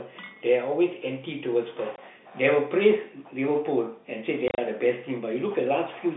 they are always anti towards Spurs they will praise Liverpool and say they are the best team but you look at last few